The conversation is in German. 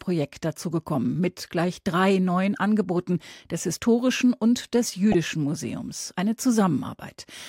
dazu gekommen, mit gleich drei neuen Angeboten des Historischen und des Jüdischen Museums. Eine Zusammenarbeit.